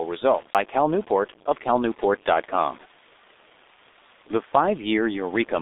Results by Cal Newport of calnewport.com. The Five Year Eureka